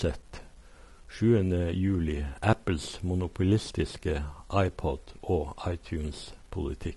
7. juli Apples monopolistiske iPod- <og iTunes-politikk.